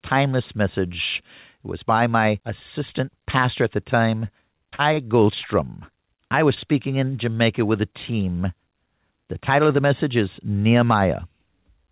timeless message. It was by my assistant pastor at the time, Ty Goldstrom. I was speaking in Jamaica with a team. The title of the message is Nehemiah.